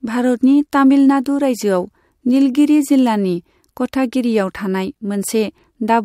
भारतनि तामिलनाडु रायजोआव निलगिरि जिल्लानि कटागिरिआव थानाय मोनसे डाबल